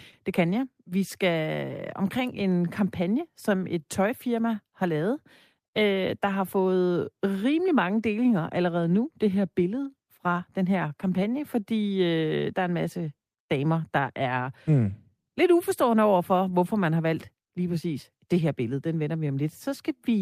Det kan jeg. Vi skal omkring en kampagne, som et tøjfirma har lavet, øh, der har fået rimelig mange delinger allerede nu, det her billede fra den her kampagne, fordi øh, der er en masse damer, der er hmm. lidt uforstående over for, hvorfor man har valgt lige præcis det her billede. Den vender vi om lidt. Så skal vi